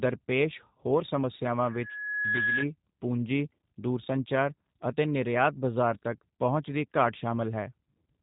ਦਰਪੇਸ਼ ਹੋਰ ਸਮੱਸਿਆਵਾਂ ਵਿੱਚ ਬਿਜਲੀ, ਪੂੰਜੀ, ਦੂਰਸੰਚਾਰ ਅਤੇ ਨਿਰਯਾਤ ਬਜ਼ਾਰ ਤੱਕ ਪਹੁੰਚ ਦੀ ਘਾਟ ਸ਼ਾਮਲ ਹੈ।